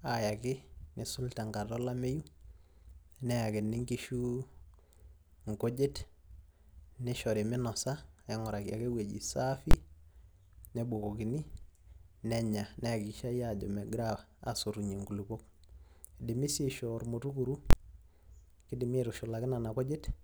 ayaki neisul tenkata olameyu, neyakini nkishu inkujit, nishori minosa, aing'uraki ake ewueji saafi, nebukokini, nenya. Niakikishai ajo megira asotunye nkulukuok. Idimi si aishoo ormutukuru, kidimi aitushulaki nena kujit,